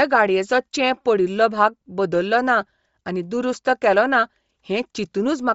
गाडयेचो चेंप पडिल्लो भाग बदल्लो ना आनी दुरुस्त केलो ना हें चिंतुनूच